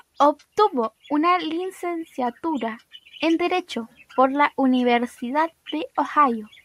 Obtuvo una licenciatura en Derecho por la Universidad de Ohio.